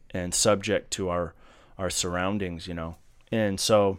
and subject to our our surroundings, you know. And so